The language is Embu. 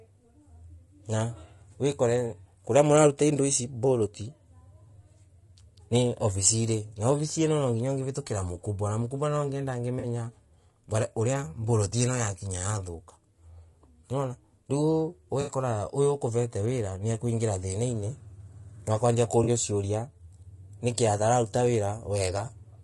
na wikor koria moraruta indo ici bolt ni ovisiria, na ovisi ano nanginya ongivatukara mkubwa na mkubwa na nginya angiendamenya oria bolt ano yaki yathoka, okora oyo okorete wira niakwanjia koingara thanainay wa kwanjia korio soria nakay atararuta